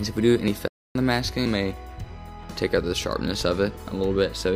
is if we do any feathering the masking, we may take out the sharpness of it a little bit so